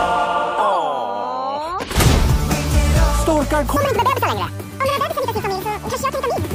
Storkar kommer inte med bebisar längre. Om den här bebisen hittar sin familj så kanske jag kan hitta min.